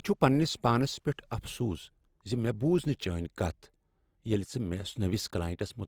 چھ پنٛنس پانس پیٹھ افسوس ز مےٚ بوٗز نہٕ چٲنۍ کتھ ییٚلہ ژےٚ مےٚ نٔوس کلاینٛٹس